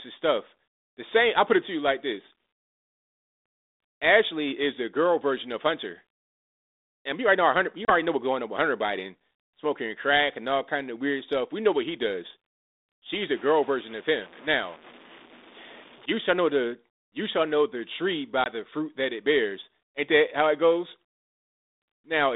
of stuff. The same, I put it to you like this Ashley is the girl version of Hunter. And we already know our Hunter, you already know what's going on with Hunter Biden, smoking crack and all kind of weird stuff. We know what he does. She's the girl version of him. Now, you shall know the you shall know the tree by the fruit that it bears. Ain't that how it goes? Now,